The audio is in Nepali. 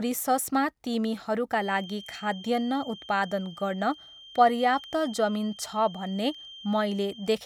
मोरिससमा तिमीहरूका लागि खाद्यान्न उत्पादन गर्न पर्याप्त जमिन छ भन्ने मैले